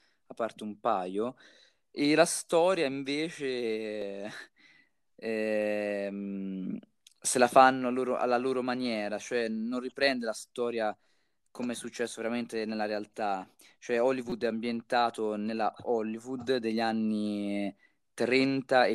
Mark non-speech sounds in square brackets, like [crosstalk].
a parte un paio, e la storia invece [laughs] eh, se la fanno loro, alla loro maniera, cioè non riprende la storia come è successo veramente nella realtà. Cioè Hollywood è ambientato nella Hollywood degli anni 30 e